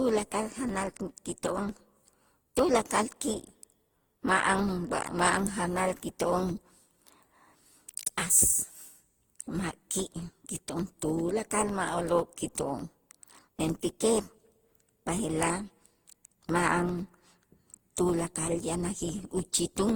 tulakal janal kito'on tulakal ki', ma'an kito'on k'as ma' ki' kito'on tulakal ma'lo' kito'on, mentäkej b'aje'laj ma'an tulakal yanajij uchitun